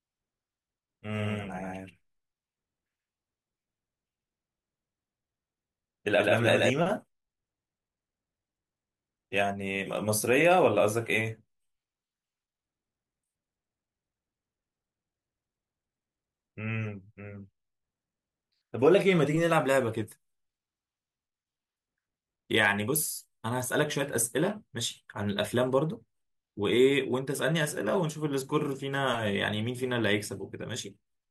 امم انا عارف الافلام القديمه يعني م- مصريه ولا قصدك ايه امم امم طب بقول لك ايه ما تيجي نلعب لعبه كده يعني بص انا هسالك شويه اسئله ماشي عن الافلام برضو وايه وانت اسالني اسئله ونشوف السكور فينا يعني مين فينا اللي هيكسب وكده ماشي